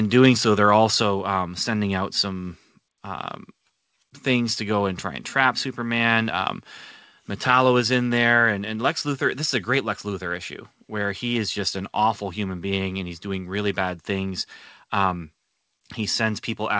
doing so, they're also um, sending out some um, things to go and try and trap Superman. Um, Metallo is in there, and, and Lex Luthor. This is a great Lex Luthor issue where he is just an awful human being, and he's doing really bad things. Um, he sends people